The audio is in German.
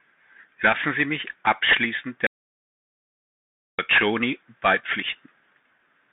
Lassen Sie mich abschließend der Sacconi beipflichten.